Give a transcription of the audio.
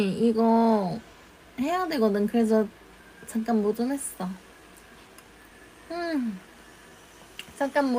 이거 해야 되거든. 그래서 잠깐 뭐좀 했어 음 잠깐 뭐